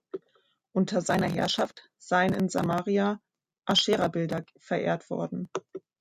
Unter seiner Herrschaft seien in Samaria Aschera-Bilder verehrt worden.